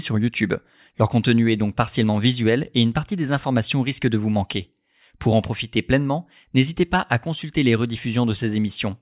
sur YouTube. Leur contenu est donc partiellement visuel et une partie des informations risque de vous manquer. Pour en profiter pleinement, n'hésitez pas à consulter les rediffusions de ces émissions.